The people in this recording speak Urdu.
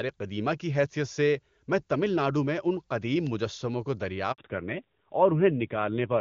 قدیمہ کی حیثیت سے، میں تمل ناڈو میں ان قدیم مجسموں کو دریافت کرنے اور انہیں نکالنے پر